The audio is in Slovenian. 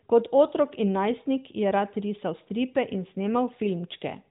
Kot otrok in najstnik je rad risal stripe in snemal filmčke.